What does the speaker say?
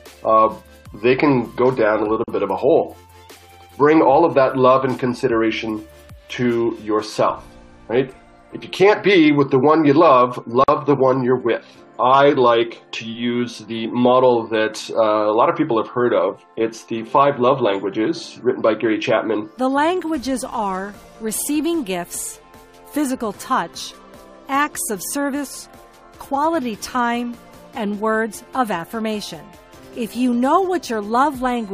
uh, they can go down a little bit of a hole. Bring all of that love and consideration to yourself, right? If you can't be with the one you love, love the one you're with. I like to use the model that uh, a lot of people have heard of. It's the five love languages written by Gary Chapman. The languages are receiving gifts, physical touch, acts of service, quality time, and words of affirmation. If you know what your love language